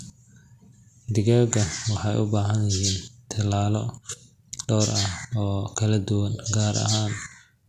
Digaagga waxay u baahan yihiin tallaalo dhowr ah oo kala duwan, gaar ahaan